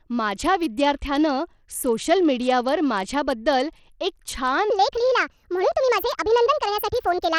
माझ्या विद्यार्थ्यानं सोशल मीडियावर माझ्याबद्दल एक छान लेख लिहिला म्हणून तुम्ही माझे अभिनंदन करण्यासाठी फोन केलायत?